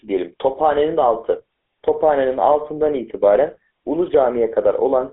diyelim. Tophane'nin altı. Tophane'nin altından itibaren Ulu Cami'ye kadar olan